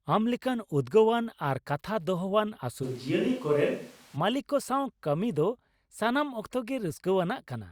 ᱟᱢ ᱞᱮᱠᱟᱱ ᱩᱫᱜᱟᱹᱣᱟᱱ ᱟᱨ ᱠᱟᱛᱷᱟ ᱫᱚᱦᱚᱣᱟᱱ ᱟᱹᱥᱩᱞ ᱡᱤᱭᱟᱹᱞᱤ ᱠᱚᱨᱮᱱ ᱢᱟᱹᱞᱤᱠ ᱠᱚ ᱥᱟᱶ ᱠᱟᱹᱢᱤᱭ ᱫᱚ ᱥᱟᱱᱟᱢ ᱚᱠᱛᱚ ᱜᱮ ᱨᱟᱹᱥᱠᱟᱹᱣᱟᱱᱟᱜ ᱠᱟᱱᱟ